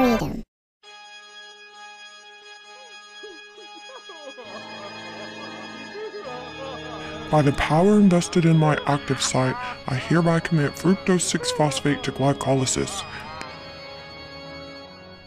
arboretum. By the power invested in my active site, I hereby commit fructose 6 phosphate to glycolysis.